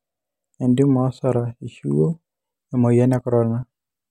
entim oosara ishiwuo emoyian ekorona